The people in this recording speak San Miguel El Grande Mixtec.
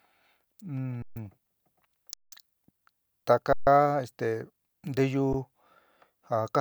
taka este nteyú ja